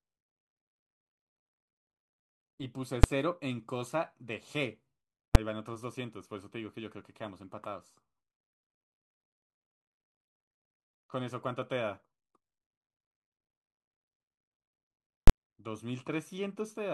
y puse cero en cosa de G, ahí van otros doscientos por eso te digo que yo creo que quedamos empatados. ¿Con eso cuánto te da? dos mil trescientos te